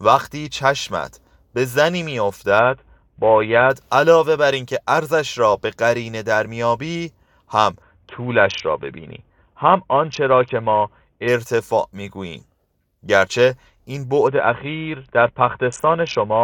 وقتی چشمت به زنی میافتد باید علاوه بر اینکه ارزش را به قرینه در میابی هم طولش را ببینی هم آنچه را که ما ارتفاع میگوییم گرچه این بعد اخیر در پختستان شما